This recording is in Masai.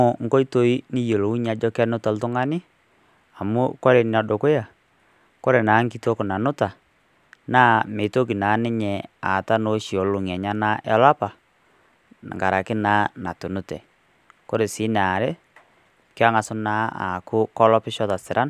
inkitoi niyolounye ajo kenuta oltung'ani, amu ore ene dukuya, kore naa nkituak nanuta, naa meitpoki naa ninye aatau noshi olong'i enyena olapa, enkaraki naa natunute. Kore sii ene are keng'asu sii aaku kolopisho te siran,